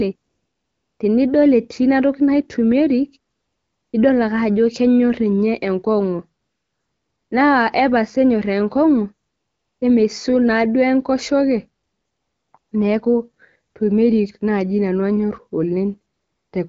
tenidol etii inatoki najo tumeric idol ake ajo kenyor enkongu na epasa enyor enkongu amesul naduo enkosheke neaku tumeric nai nanu anyor oleng